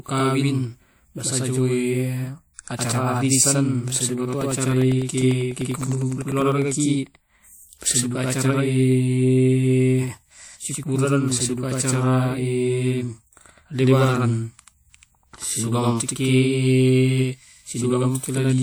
kawing, biasa jo e acara arisan, biasa duka to acara ke kudu ke keluarga ki. Bisa duka ke acara syukuran sisiduka ke acara lebaran. Sisiduka untuk ki sisiduka untuk ke